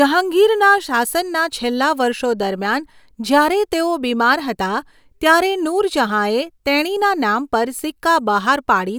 જહાંગીરના શાસનના છેલ્લા વર્ષો દરમિયાન જ્યારે તેઓ બીમાર હતા, ત્યારે નૂરજહાંએ તેણીના નામ પર સિક્કા બહાર પાડી